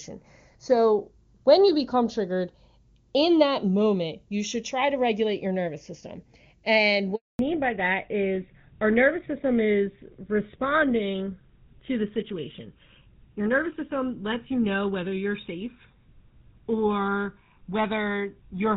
So when you become triggered, in that moment, you should try to regulate your nervous system. And what mean by that is our nervous system is responding to the situation. Your nervous system lets you know whether you're safe or whether you're